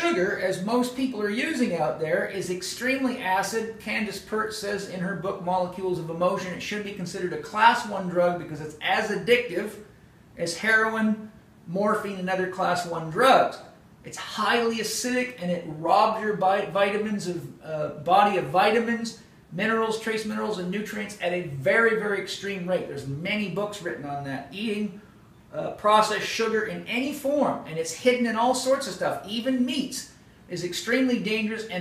sugar, as most people are using out there, is extremely acid. Candace Pert says in her book Molecules of Emotion it should be considered a class 1 drug because it's as addictive as heroin, morphine, and other class 1 drugs. It's highly acidic and it robs your vitamins of uh, body of vitamins minerals, trace minerals, and nutrients at a very, very extreme rate. There's many books written on that. Eating uh, processed sugar in any form, and it's hidden in all sorts of stuff, even meats, is extremely dangerous and